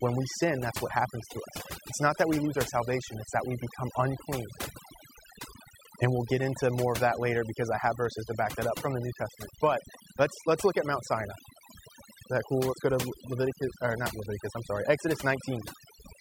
When we sin, that's what happens to us. It's not that we lose our salvation, it's that we become unclean. And we'll get into more of that later because I have verses to back that up from the New Testament. But let's, let's look at Mount Sinai. Is that cool? Let's go to Leviticus, or not Leviticus, I'm sorry, Exodus 19.